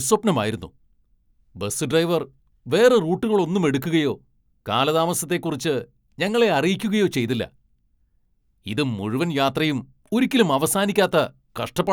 ദുഃസ്വപ്നമായിരുന്നു. Bus driver വേറെ റൂട്ടുകളൊന്നും എടുക്കുകയോ കാലതാമസത്തെക്കുറിച്ച് ഞങ്ങളെ അറിയിക്കുകയോ ചെയ്തില്ല, ഇത് മുഴുവൻ യാത്രയും ഒരിക്കലും അവസാനിക്കാത്ത കഷ്ടപ്പാടാക്കി